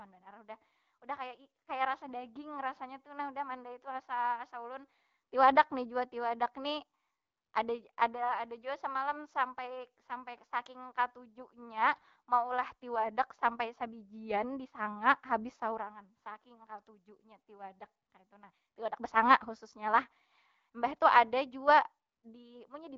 nyaman banar udah. Udah kaya kaya rasa daging, rasanya tu nah. Mandai tu asa- asa ulun. Tiwadak ni jua, tiwadak ni ada- ada- ada jua samalam sampai- sampai saking katujunya maulah tiwadak sampai sabijian disanga habis saurangan. Saking katujunya tiwadak, kaytu nah. Tiwadak besanga khususnya lah. Mbah tu ada jua di, munnya di